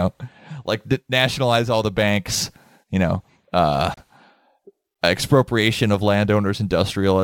know, like d- nationalize all the banks. You know, uh, expropriation of landowners, industrialists,